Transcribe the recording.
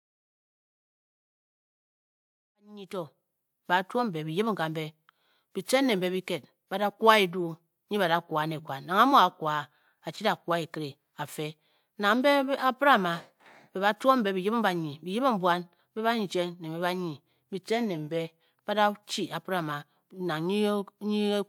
bukire mbuu ba mu- ba da kwa ne kwan nang banyinyi to ba-a tuom mbe bi- yibing gambe bi tcen ne mbe biked ba da kwa edu nyi ba da-kwa ne kwan, nang a a mu- akwa a chi da kwa ekire a fe, nang mbe akparama mbe ba-twom mbe bi yibing banyini, bi yibing buan mbe banyicheng ne mbe banyinyi bi tcen ne mbe ba da chi aprama nang nyi